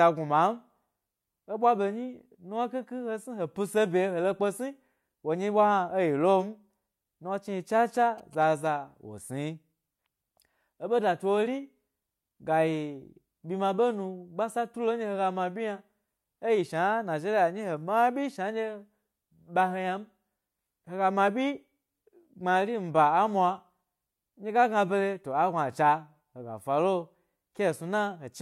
za gnu mam e ɓwa ɓe nyi nuwna khikhi he sni he pise bye helo kpe sni wori ɓwa hna eyi lo m, nuwna chni yi chacha zaza wo sni. Eɓe datu wori, gayi byi ma ɓe nu gbasa tu'o nɗye hega ma byi yna eyi shua nigeria nyi he mawna ɓyi shna nɗye ɓa he yna m, he ga ma byi gbmari mba a mwa, n ɗye ga gna bare to a gnuacha hega fa lo, ke he snima he chni